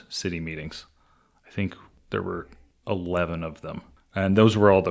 city meetings. I think there were 11 of them. And those were all the